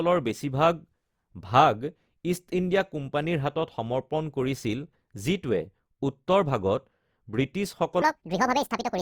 বেছিভাগ ভাগ East India কোম্পানীৰ হাতত সমৰ্পন কৰিছিল যিটোৱে উত্তৰ ভাগত ব্ৰিটিছসকলক দৃঢ়ভাৱে স্থাপিত